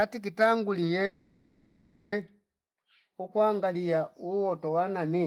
kitangulie ukwangalia uoto wa nani